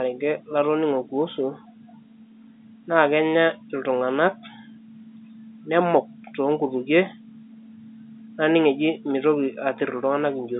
ormarenke latoning'o kuhusu naa kenya iltunganak, nemuk too nkutukie naning eji mitoki atir iltunganak injo